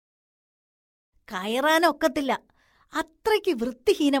ശുചിമുറിയില്‍ കയറാന്‍ ഒക്കത്തില്ല, അത്രയ്ക്ക് വൃത്തിഹീനമാണ്